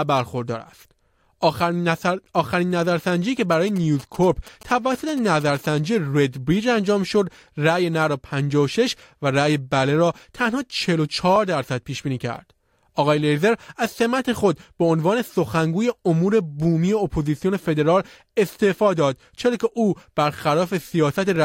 برخوردار است. آخرین نظر آخرین نظرسنجی که برای نیوز کورپ توسط نظرسنجی رد بریج انجام شد رأی نه را 56 و رأی بله را تنها 44 درصد پیش بینی کرد آقای لیزر از سمت خود به عنوان سخنگوی امور بومی اپوزیسیون فدرال استعفا داد چرا که او برخلاف سیاست